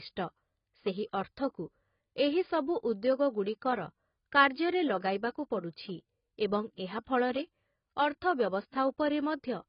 ଉଦ୍ଦିଷ୍ଟ, ସେହି ଅର୍ଥକୁ ଏହିସବୁ ଉଦ୍ୟୋଗଗୁଡ଼ିକର କାର୍ଯ୍ୟରେ ଲଗାଇବାକୁ ପଡ଼ୁଛି ଏବଂ ଏହା ଫଳରେ ଅର୍ଥ ବ୍ୟବସ୍ଥା ଉପରେ ମଧ୍ୟ